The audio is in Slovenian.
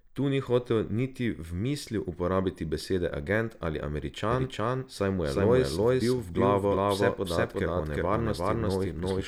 Tu ni hotel niti v mislil uporabiti besede agent ali Američan, saj mu je Lojz vbil v glavo vse podatke o nevarnosti novih